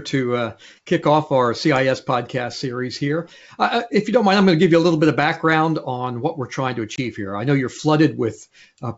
to uh, kick off our CIS podcast series here. Uh, uh, if you don't mind, I'm going to give you a little bit of background on what we're trying to achieve here. I know you're flooded with uh,